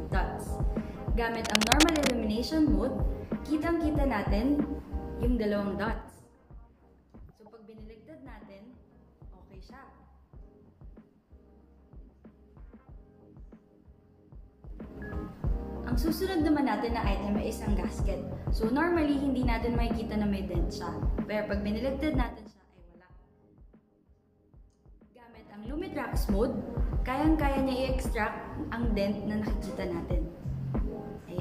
dots. Gamit ang normal illumination mode, kitang-kita natin yung dalawang dots. So, pag biniligtad natin, okay siya. Ang susunod naman natin na item ay isang gasket. So normally, hindi natin makikita na may dent siya. Pero pag biniligtad natin siya, ay wala. Gamit ang Lumitrax mode, kayang-kaya niya i-extract ang dent na nakikita natin.